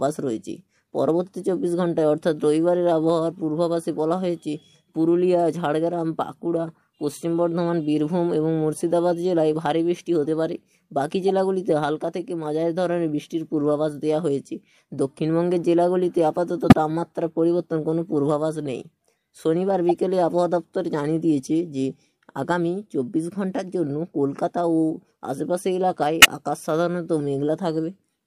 রয়েছে পরবর্তী চব্বিশ ঘন্টায় অর্থাৎ রবিবারের আবহাওয়ার পূর্বাভাসে বলা হয়েছে পুরুলিয়া ঝাড়গ্রাম বাঁকুড়া পশ্চিম বর্ধমান বীরভূম এবং মুর্শিদাবাদ জেলায় ভারী বৃষ্টি হতে পারে বাকি জেলাগুলিতে হালকা থেকে মাঝারি ধরনের বৃষ্টির পূর্বাভাস দেওয়া হয়েছে দক্ষিণবঙ্গের জেলাগুলিতে আপাতত তাপমাত্রার পরিবর্তন কোনো পূর্বাভাস নেই শনিবার বিকেলে আবহাওয়া দপ্তর জানিয়ে দিয়েছে যে আগামী চব্বিশ ঘন্টার জন্য কলকাতা ও আশেপাশে এলাকায় আকাশ সাধারণত মেঘলা থাকবে